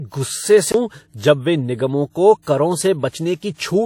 गुस्से से हूँ जब वे निगमों को करों से बचने की छूट